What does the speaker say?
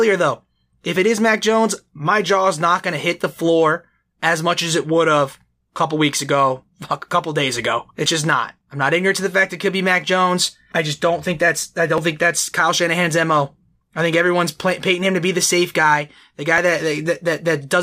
though, if it is Mac Jones, my jaw's not going to hit the floor as much as it would have a couple weeks ago, a couple days ago. It's just not. I'm not ignorant to the fact it could be Mac Jones. I just don't think that's I don't think that's Kyle Shanahan's MO. I think everyone's play- painting him to be the safe guy, the guy that, that that that doesn't